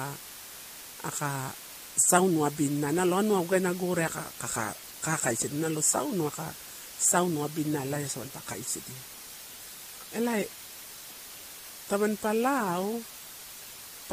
aka saunu abininai nalo anua wagaina anua goreakala kaka kakaisidia nalo sunu aka saunua abininai pa kaisidia. Elae tamanipa lao